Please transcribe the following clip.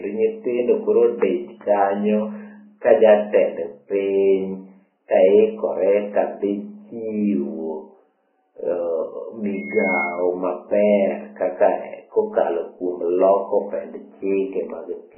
nyithindo koro odich kanyo kajatend piny kaikore kadhi ka dhi chiwo migao maber, kokalo kuom loko pend chike mag